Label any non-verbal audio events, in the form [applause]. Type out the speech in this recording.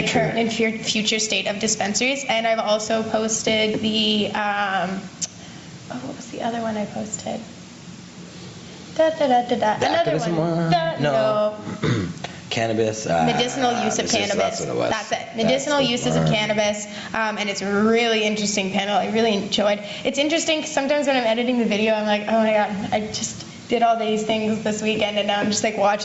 the current and future state of dispensaries. And I've also posted the, um, oh, what was the other one I posted? Da, da, da, da, da. The Another one. one. no. no. [clears throat] cannabis. Uh, Medicinal use of cannabis. that's what it was. That's it. Medicinal that's uses of cannabis. Um, and it's a really interesting panel. I really enjoyed. It's interesting. because Sometimes when I'm editing the video, I'm like, oh my god, I just did all these things this weekend, and now I'm just like watching